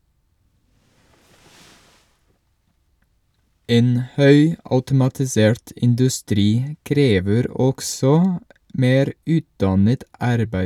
En høyautomatisert industri krever også mer utdannet